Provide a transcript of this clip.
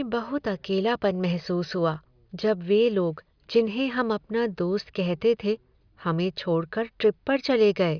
बहुत अकेलापन महसूस हुआ जब वे लोग जिन्हें हम अपना दोस्त कहते थे, हमें छोड़कर ट्रिप पर चले गए।